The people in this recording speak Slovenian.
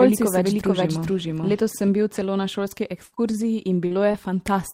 se veliko več družimo, letos sem bil celo na šolski ekskurziji in bilo je fantastično!